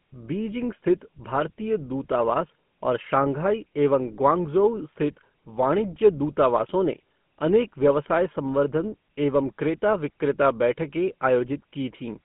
Beijing स्थित भारतीय दूतावास और शंघाई एवं ग्वांगझोऊ स्थित वाणिज्य दूतावासों ने अनेक व्यवसाय संवर्धन एवं क्रेता विक्रेता बैठकें आयोजित की थीं।